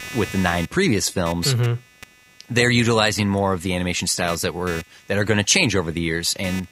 with the nine previous films. Mm-hmm. They're utilizing more of the animation styles that were that are going to change over the years, and